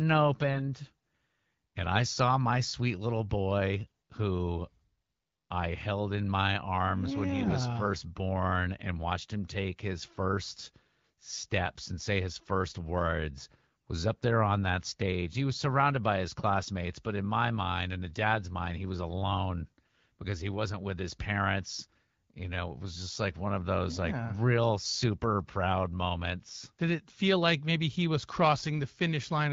opened and I saw my sweet little boy who I held in my arms yeah. when he was first born and watched him take his first steps and say his first words was up there on that stage. He was surrounded by his classmates, but in my mind and the dad's mind, he was alone because he wasn't with his parents. You know, it was just like one of those yeah. like real super proud moments. Did it feel like maybe he was crossing the finish line